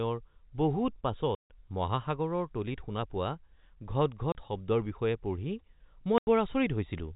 বহুত পাছত মহাসাগৰৰ তলিত শুনা পোৱা ঘট ঘট শব্দৰ বিষয়ে পঢ়ি মই বৰ আচৰিত হৈছিলোঁ।